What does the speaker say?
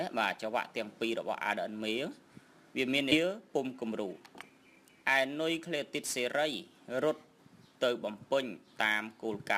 ាបាទច្រវាក់ទាំងពីររបស់ ADN មេវាមាននាពុំគម្រោឯនុយក្លេទីតសេរីរត់ទៅបំពេញតាមគោលកា